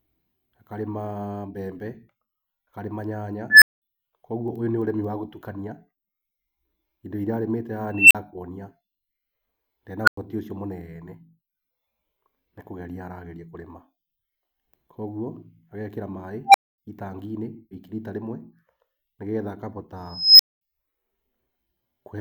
akarĩma mbembe, akarĩma nyanya. Koguo ũyũ nĩ ũrĩmi wa gũtukania, indo iria arĩmĩte haha nĩirakuonia ndarĩ na ũhoti ũcio mũnene, nĩ kũgeria arageria kũrĩma. Koguo, agekĩra maaĩ itangi-inĩ wiki rita rĩmwe, nĩgetha akahota kũhe